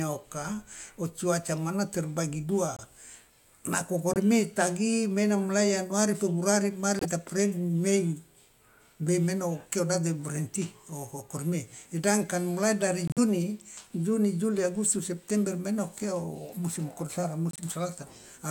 oka ocuaca mana terbagi dua nako korimie itagi mena mulai ya yanuari februari maret april mei mei mena okia idadi berhenti okoremie sedangkan mulai dari juni juni juli agustus september mena okia o musim koresara musim selatan